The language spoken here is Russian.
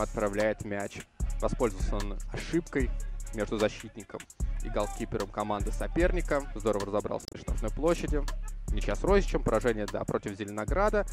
отправляет мяч. Воспользовался он ошибкой между защитником и голкипером команды соперника. Здорово разобрался штрафной площади. Ничья с Ройчем, поражение, да, против Зеленограда,